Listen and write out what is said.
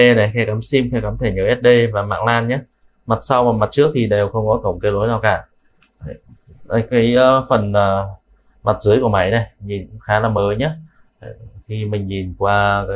này khe cắm sim khe cắm thẻ nhớ SD và mạng LAN nhé mặt sau và mặt trước thì đều không có cổng kết nối nào cả Đấy, Đấy cái uh, phần uh, mặt dưới của máy này nhìn khá là mới nhé Đấy, khi mình nhìn qua